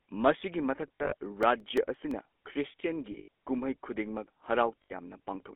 ꯃꯁꯤꯒꯤ ꯃꯊꯛꯇ, ꯔꯥꯖ꯭ꯌꯥ ꯑꯁꯤꯅ ꯈ꯭ꯔꯤꯁꯇꯤꯌꯟꯒꯤ ꯀꯨꯝꯍꯩ ꯈꯨꯗꯤꯡꯃꯛ ꯍꯔꯥꯎ ꯇꯌꯥꯝꯅ ꯄꯥꯡꯊꯣꯛꯏ꯫